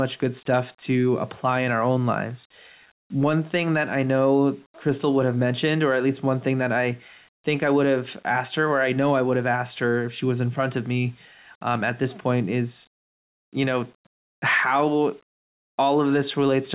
much good stuff to apply in our own lives. One thing that I know Crystal would have mentioned, or at least one thing that I think I would have asked her, or I know I would have asked her if she was in front of me um, at this point, is, you know, how all of this relates